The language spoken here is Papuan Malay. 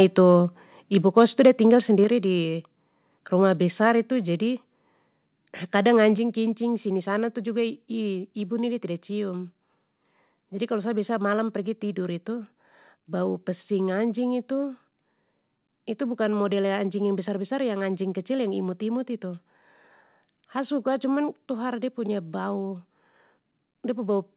itu, ibu kos tu de tinggal sendiri di rumah besar itu jadi, kadang anjing kincing sini sana tu juga i-ibu ni de tida cium, jadi kalo sa biasa malam pergi tidur itu, bau pesing anjing itu, itu bukan model ya anjing yang besar besar yang anjing kecil yang imut imut itu. Ha suka cuma tuhar de pu bau